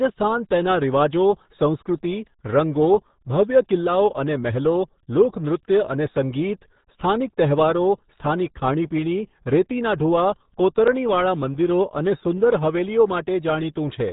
રાજસ્થાન તેના રિવાજો, સંસ્કૃતિ, રંગો, ભવ્ય કિલ્લાઓ અને મહેલો, લોકનૃત્ય અને સંગીત, સ્થાનિક તહેવારો, સ્થાનિક ખાણીપીણી, રેતીના ઢૂવા, કોતરણીવાળાં મંદિરો અને સુંદર હવેલીઓ માટે જાણીતું છે.